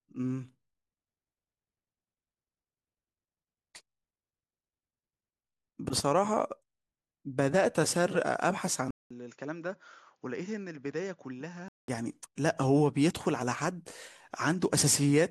مم. بصراحة بدأت أسر أبحث عن ال- الكلام ده ولقيت إن البداية كلها يعني لا هو بيدخل على حد عنده أساسيات